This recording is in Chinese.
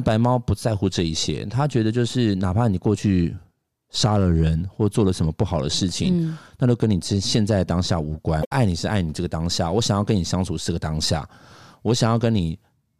白猫不在乎这一些。他觉得就是，哪怕你过去杀了人，或做了什么不好的事情，那都跟你现现在当下无关。爱你是爱你这个当下，我想要跟你相处是个当下，我想要跟你，